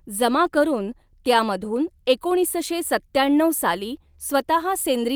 जमा करून त्यामधून एकोणीसशे सत्त्याण्णव साली स्वतः सेंद्रिय